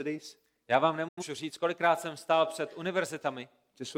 Já vám nemůžu říct, kolikrát jsem stál před univerzitami. Just with